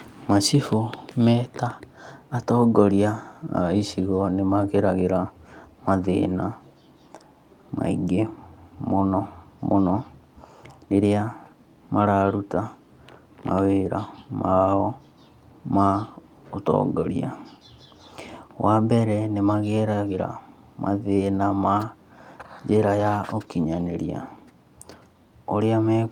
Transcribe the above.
Macibũ me ta atongoria a icigo nĩ mageragĩra mathĩna maingĩ mũno mũno rĩrĩa mararuta mawĩra mao ma ũtongoria. Wambere nĩ mageragĩra mathĩna ma njĩra ya ũkinyanĩria, ũrĩa